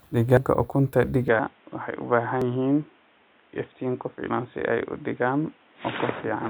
Digaagga ukunta dhigaya waxay u baahan yihiin iftiin ku filan si ay u dhigaan ugu fiican.